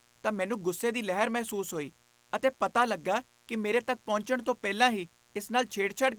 ਤਾਂ ਮੈਨੂੰ ਗੁੱਸੇ ਦੀ ਲਹਿਰ ਮਹਿਸੂਸ ਹੋਈ ਅਤੇ ਪਤਾ ਲੱਗਾ ਕਿ ਮੇਰੇ ਤੱਕ ਪਹੁੰਚਣ ਤੋਂ ਪਹਿਲਾਂ ਹੀ ਇਸ ਨਾਲ ਛੇੜਛਾੜ